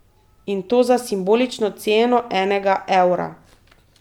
In to za simbolično ceno enega evra.